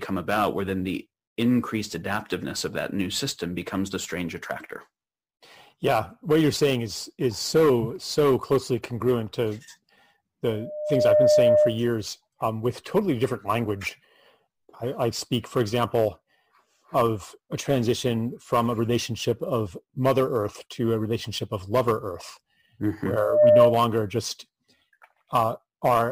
come about where then the increased adaptiveness of that new system becomes the strange attractor yeah what you're saying is is so so closely congruent to the things i've been saying for years um, with totally different language I, I speak for example of a transition from a relationship of Mother Earth to a relationship of Lover Earth, mm-hmm. where we no longer just uh, are